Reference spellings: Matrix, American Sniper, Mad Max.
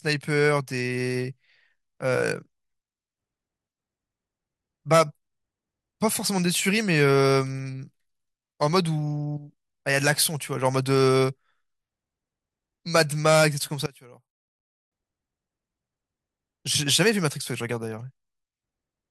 Sniper, des. euh, Bah, pas forcément des tueries, mais euh, en mode où. Ah, Il y a de l'action, tu vois, genre en mode euh, Mad Max, des trucs comme ça, tu vois, alors. J'ai jamais vu Matrix, ouais, je regarde d'ailleurs.